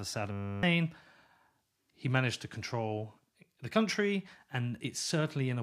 of Saddam Hussein, he managed to control the country, and it's certainly in a